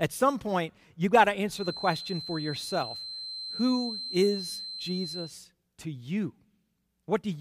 At some point, you got to answer the question for yourself Who is Jesus to you? What do